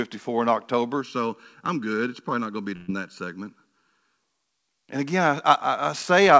54 in October, so I'm good. It's probably not going to be during that segment. And again, I, I, I say I,